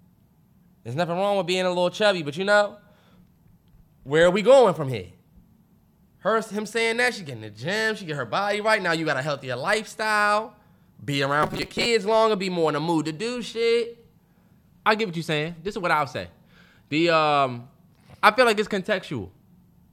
There's nothing wrong with being a little chubby, but you know, where are we going from here? Her, him saying that, she getting the gym, she get her body right. Now you got a healthier lifestyle, be around for your kids longer, be more in the mood to do shit. I get what you're saying. This is what I'll say. The um, I feel like it's contextual